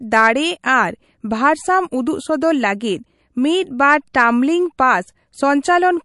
ᱫᱟᱲᱮ ᱟᱨ ᱵᱷᱟᱨᱥᱟᱢᱚ ᱩᱫᱩᱜᱥᱚᱫᱚᱨ ᱞᱟᱹᱜᱤᱫ ᱢᱤᱫ ᱵᱟᱨ ᱴᱟᱢᱵᱞᱤᱝ ᱯᱟᱥ ᱥᱚᱧᱪᱟᱞᱚᱱ